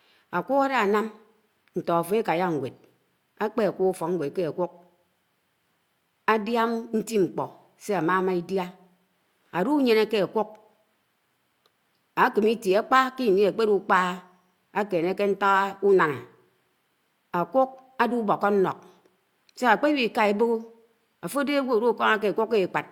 Ákùk álánám ṉtó áfo̱ ékáyà ṉwéd ákpe ákúk úfókṉwéd kē ákúk, ádiá ṉti nk̄po sē amámá Idiá. Álúyeṉélú ákúk, ákémé itíe ákp̄a ké Ini ákpélú kpàhá ákéṉe ké nták unáná ákúk áde ubókó ndo̱k sá ákpēwíkā ebo̱ho̱ áfo̱ áde ágwo alúkámáke akuk ké ekpad